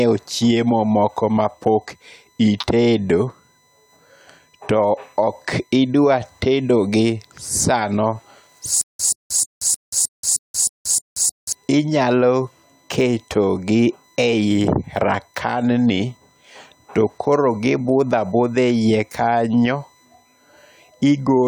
chiemo moko ma pok itedo, to ok idwa tedogi sano sano, inyalo ketogi ei rakanni, to koro gibudho abudha e iye kanyo. Igolo